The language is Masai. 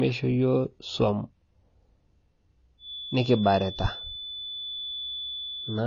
nemeisho yioo suom nikibarita.